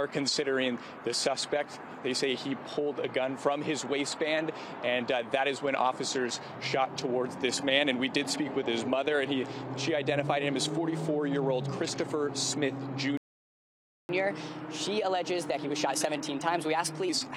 considering the suspect, they say he pulled a gun from his waistband, and uh, that is when officers shot towards this man. And we did speak with his mother, and he she identified him as 44-year-old Christopher Smith Jr. She alleges that he was shot 17 times. We asked police